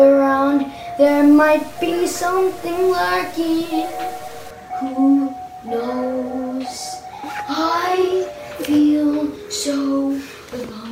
around might be something lurking. Who knows? I feel so alone.